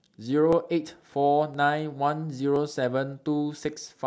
Zero eight four nine one Zero seven two six